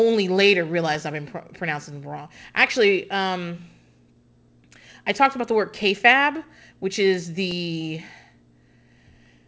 only later realized I've been pro- pronouncing wrong. Actually, um, I talked about the word KFAB, which is the